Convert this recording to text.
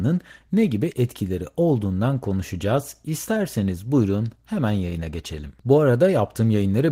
ne gibi etkileri olduğundan konuşacağız. İsterseniz buyurun hemen yayına geçelim. Bu arada yaptığım yayınları